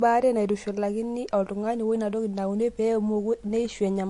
baare naitushulakini oltung'ani woinatiki naure pee emoku neishu